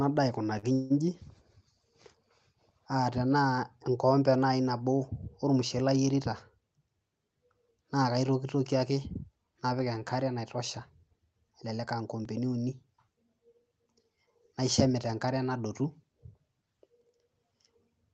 daa aikunaki inji atenaa enkoombe naaji ormushele ayierita naa kaitokitokie ake napik enkare naitosha elelek ankombeni uni naisho emit enkare nadotu